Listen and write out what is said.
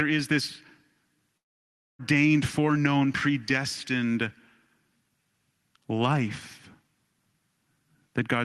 there is this foreordained, foreknown, predestined life that God